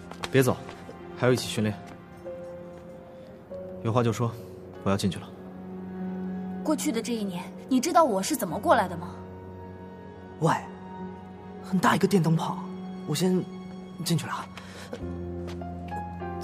别走，还要一起训练。有话就说，我要进去了。过去的这一年，你知道我是怎么过来的吗？喂，很大一个电灯泡。我先进去了。